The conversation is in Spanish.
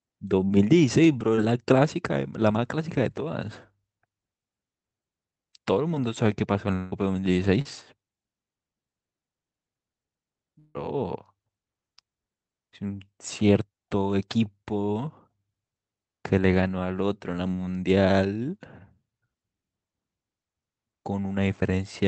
2016, bro, la clásica, de- la más clásica de todas. Todo el mundo sabe qué pasó en Copa de 2016. Bro, es un cierto equipo que le ganó al otro en la Mundial con una diferencia